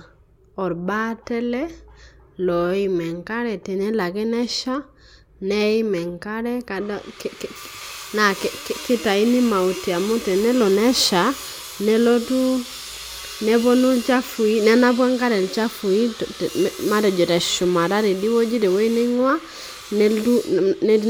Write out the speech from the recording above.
naorbaata oim enkare tenelo ake nesha neim a nkwre na kitauni mauti amu tenelo nesha nenapi enkare lchafui matejo teshumata tewoi naingua matejo nelotu